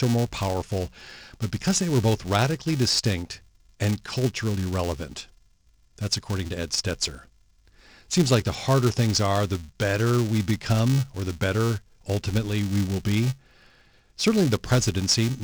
or more powerful, but because they were both radically distinct and culturally relevant. That's according to Ed Stetzer. Seems like the harder things are, the better we become, or the better ultimately we will be, certainly the presidency, not